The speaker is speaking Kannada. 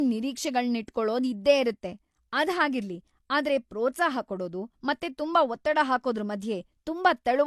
ನಿರೀಕ್ಷೆಗಳ್ನಿಟ್ಕೊಳೋದ್‌ ಇದ್ದೇ ಇರತ್ತೆ, ಅದ್ ಹಾಗಿರ್ಲಿ, ಆದ್ರೆ ಪ್ರೋತ್ಸಾಹ ಕೊಡೋದು ಮತ್ತೆ ತುಂಬಾ ಒತ್ತಡ ಹಾಕೋದ್ರು ಮಧ್ಯೆ ತುಂಬಾ ತೆಳುವಾದ್‌